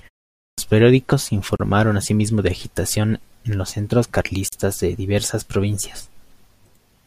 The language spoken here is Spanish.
Los periódicos informaron asimismo de agitación en los centros carlistas de diversas provincias.